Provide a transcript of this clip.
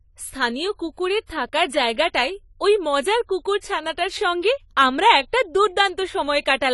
স্থানীয় কুকুরের থাকার জায়গাটায় ওই মজার কুকুরছানাটার সঙ্গে আমরা একটা দুর্দান্ত সময় কাটালাম।